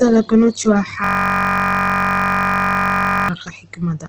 gnocchi waxaa maraqa xikmadda.